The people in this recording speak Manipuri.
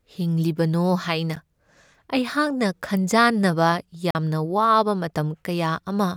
ꯍꯤꯡꯂꯤꯕꯅꯣ ꯍꯥꯏꯅ ꯑꯩꯍꯥꯛꯅ ꯈꯟꯖꯥꯟꯅꯕ ꯌꯥꯝꯅ ꯋꯥꯕ ꯃꯇꯝ ꯀꯌꯥ ꯑꯃ